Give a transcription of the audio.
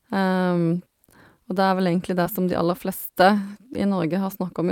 Og det er vel egentlig det som de aller fleste i Norge har snakka om